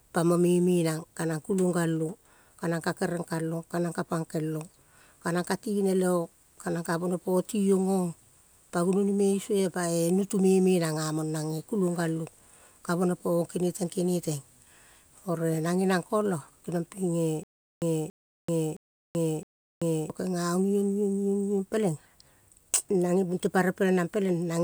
pamo meme nang kanang galong. Kanang ka kerengkal long, kanang ka pangkel long, kanang ka tine leong, kanang ka bone potiong o-ong. Pa gunoni me isue pae, nutu meme nang amang nange kulong galong ka bone po ong kene teng keneteng. Oroe nange nankong la. keniong pinge kenga ong iong, iong, iong, iong peleng nange mute pa repel nang peleng nang